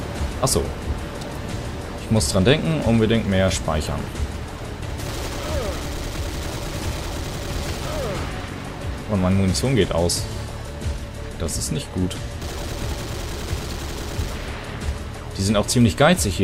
Achso. Ich muss dran denken, unbedingt mehr speichern. Und meine Munition geht aus. Das ist nicht gut. Die sind auch ziemlich geizig hier.